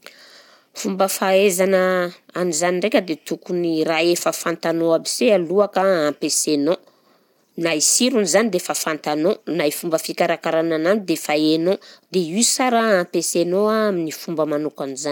Fomba fahaizana an'izany ndraika dia tokony raha efa fantanao aby se alohaka ampiasainao na i sirony zany dia efa fantanao, na i fomba fikarakarana anany dia efa hainao, dia io sara ampiasainao amin'ny a fomba manokana izany.